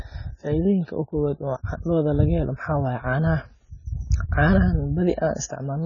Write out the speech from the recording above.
faidoyinka oo kowad oo looda lagahelo waxa waye caanaxa, caanaxan badii an isticmalno